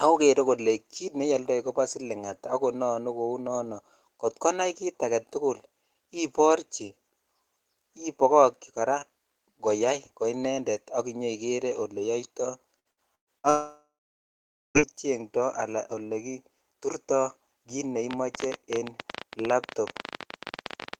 kobokoker kole kii ioldoi kobo silk at ak kononu kou nono kot konai kit agetul ibokokchi kora ko inended ak inyokeree oleyoitoi ak kichetoi ala ole kiturtoi kit neimoche laptop .